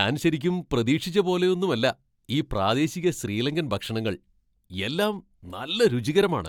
ഞാൻ ശരിക്കും പ്രതീക്ഷിച്ച പോലെയൊന്നുമല്ല ഈ പ്രാദേശിക ശ്രീലങ്കൻ ഭക്ഷണങ്ങൾ, എല്ലാം നല്ല രുചികരമാണ്.